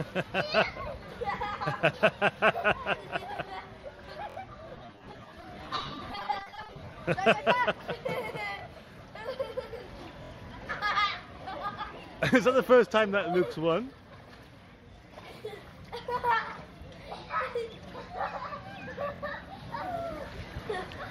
Is that the first time that Luke's won?